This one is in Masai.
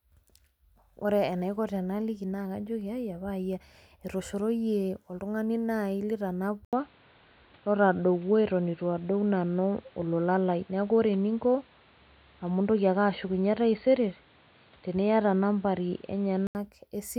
Ore enaiko tenaliki naakajokiai apaaya , etoshorooyie oltung'ani nai litanapua lotadowuo eton eitu adou nanu olola lai neaku ore eninko amu intoki ake ashukunye taisere teniata nambari enyenak